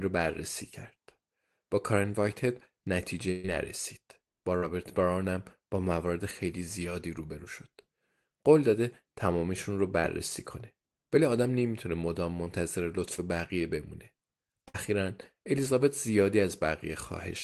رو بررسی کرد. با کارن وایتد نتیجه ای نرسید. با رابرت برانم با موارد خیلی زیادی روبرو شد. قول داده تمامشون رو بررسی کنه. ولی آدم نمیتونه مدام منتظر لطف بقیه بمونه. اخیرا الیزابت زیادی از بقیه خواهش